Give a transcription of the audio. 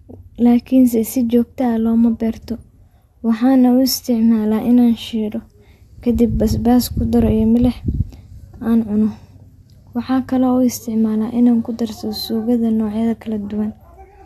lakinse sii jogto ah lomaberto waxa uisticmala in an shilo kadib basbas kudaro oo an cuno waxa kudarsada cunada kale an cuno.